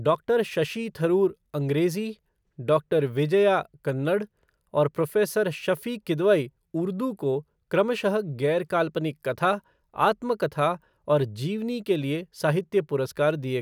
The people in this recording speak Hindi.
डॉक्टर शशि थरूर अंग्रेजी, डॉक्टर विजया कन्नड़ और प्रोफेसर शफ़ी किदवई उर्दू को क्रमशः गैर काल्पनिक कथा, आत्मकथा और जीवनी के लिए साहित्य पुरस्कार दिये